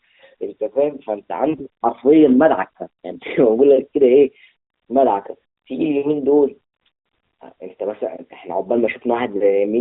انت فاهم فانت عندك حرفيا مدعكه يعني زي ما بقول لك كده ايه مدعكه تيجي اليومين دول انت مثلا احنا عقبال ما شفنا واحد زي مين